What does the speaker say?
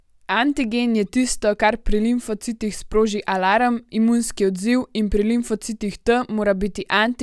Antigen je tisto, kar pri limfocitih sproži alarm, imunski odziv, in pri limfocitih T mora biti